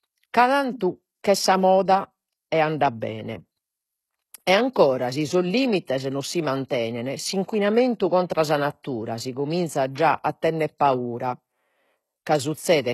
ca tantu ch'est sa moda e andat bene. E ancora si in sos limites no si mantenet, s'inquinamentu contra sa natura, si cominzat già a tennere paura ca suzzedet